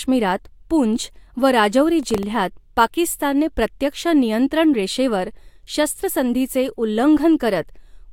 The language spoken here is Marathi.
काश्मिरात पूंछ व राजौरी जिल्ह्यात पाकिस्तानने प्रत्यक्ष नियंत्रण रेषेवर शस्त्रसंधीचे उल्लंघन करत